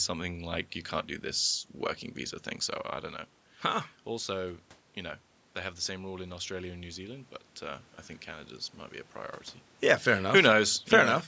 something like you can't do this working visa thing. So I don't know. Huh. Also, you know, they have the same rule in Australia and New Zealand, but uh, I think Canada's might be a priority. Yeah, fair enough. Who knows? Fair, enough.